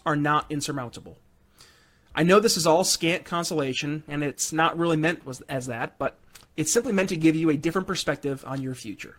are not insurmountable. I know this is all scant consolation, and it's not really meant as that, but it's simply meant to give you a different perspective on your future.